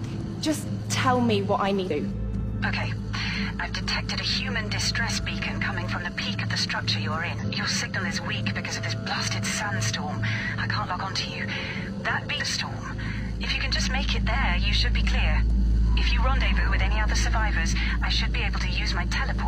Just tell me what I need do. Okay. I've detected a human distress beacon coming from the peak of the structure you're in. Your signal is weak because of this blasted sandstorm. I can't log on to you. That the storm. If you can just make it there, you should be clear. If you rendezvous with any other survivors, I should be able to use my teleporter